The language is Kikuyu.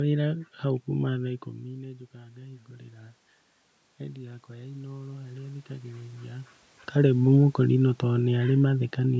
wĩra hau kuma thaa ikũmi-inĩ njũkaga ngahingũrĩra redio yakwa ya Inooro harĩa thikagĩrĩria Caleb mũkũrinũ tondũ nĩarĩ mathekania